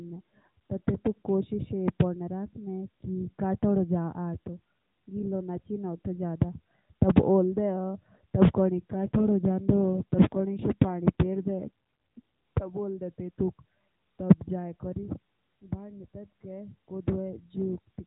बदनोक करो।